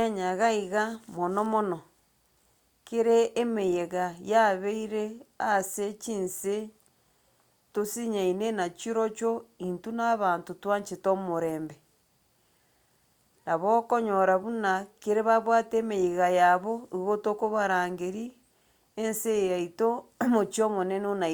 kenya iga iga mono mono, kere emeyega yabeire ase chinse tosinyaine na chirochio intwe na abanto toanchete omorembe. Nabo okonyora buna kere babwate emeyega yabo igo tokobarangeria ense eye yaito omochie omonene o